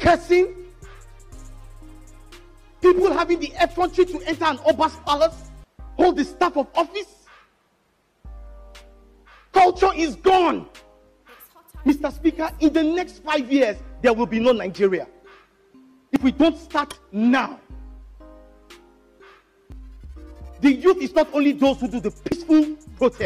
cursing, people having the effrontery to enter an Oba's palace, hold the staff of office. Culture is gone. Mr. Speaker, in the next five years, there will be no Nigeria. If we don't start now, the youth is not only those who do the peaceful protest,